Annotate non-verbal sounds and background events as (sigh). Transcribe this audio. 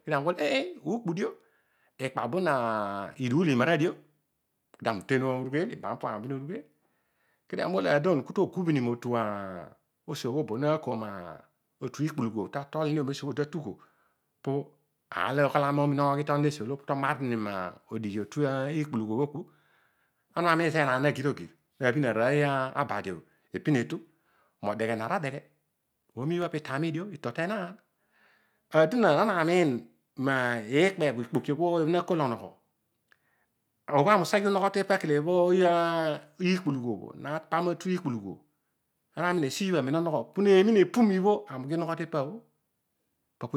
(unintelligible) tookpu dio. aadon iduul imara dio kami uten urwgeel. ibha paami ubham urugheel. kami ughol paadon togubh ni motu esi obobho mako mesi iikpulughu o atol ni o paar olo otuan oghalani omina oghi tonon esi oolo. pu tomanni mo dighi otu esi iikpulughu o ku. ana miin ezo enaan na gir ogir. naabho aroiy abadi o apin atu modeghian ara dighe oomo ibha pito amidio. itotenaan. Aadon ana miin iikpe bho ikpoki obho ooy o nakol onogho. obho ami nseghe unogho tepiakele oiy o napam otu iikpulughu obho (unintelligible) pu neemina epu mibho ami ughi unogho te pa bho. ipa po